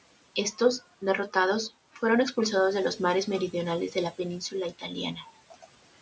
Estos, derrotados, fueron expulsados de los mares meridionales de la península italiana.